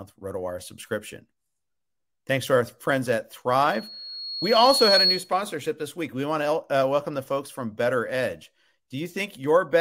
RotoWire subscription. Thanks to our friends at Thrive. We also had a new sponsorship this week. We want to uh, welcome the folks from BettorEdge. Do you think your betting